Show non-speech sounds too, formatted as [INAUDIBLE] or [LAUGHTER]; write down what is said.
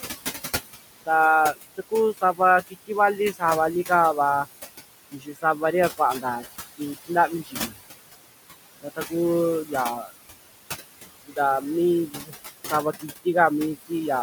[NOISE] taa taku sava kiti vali sa'a vali kaava nixi savari ra kuaa nta ti- tintavi nixi'i, ta takuu ya nta mii sava kitika mi tii yaa